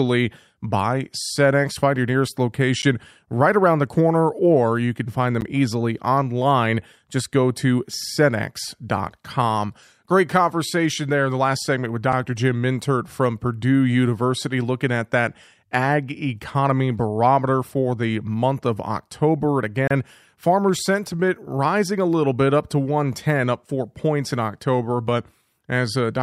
by Cenex. Find your nearest location right around the corner, or you can find them easily online. Just go to Cenex.com. Great conversation there in the last segment with Dr. Jim Mintert from Purdue University, looking at that ag economy barometer for the month of October. And again, Farmer sentiment rising a little bit up to 110, up four points in October. But as uh,